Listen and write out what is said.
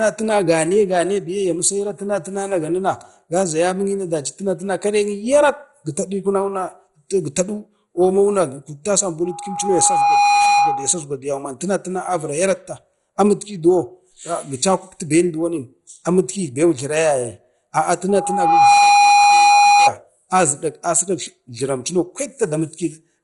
tina gane gane yamisera na gari na gaze amun karenyi yaratta gi taɗi kunuk omo na ya sasgwa ya sasgwa na avira ya ratta, amit ki duwon gi cakuptu ben jlira yaye guktu sambuluchuno na a siɗak jlira m cuna kwetta damutki